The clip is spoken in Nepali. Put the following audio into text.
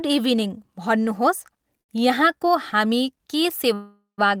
इभिनिङ, भन्नुहोस, यहाँको हामी के सेवा